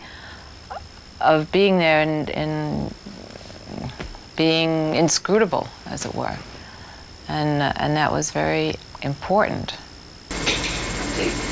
of being there and, and being inscrutable, as it were. And, uh, and that was very important.